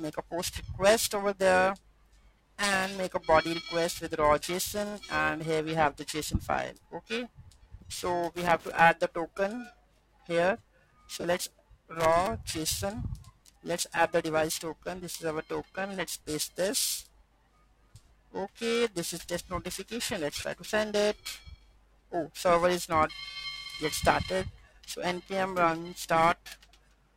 make a post request over there and make a body request with raw json and here we have the json file okay so we have to add the token here so let's raw json let's add the device token this is our token let's paste this okay this is test notification let's try to send it oh server is not yet started so npm run start